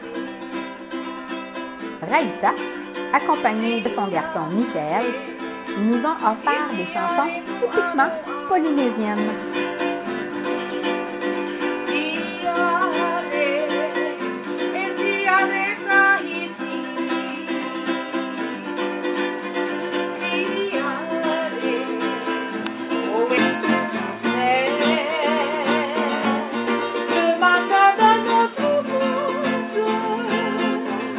Raïta, accompagnée de son garçon Michael, nous ont offert des chansons typiquement polynésiennes.